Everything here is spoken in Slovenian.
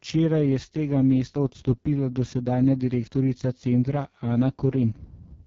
Včeraj je s tega mesta odstopila dosedanja direktorica centra Ana Koren.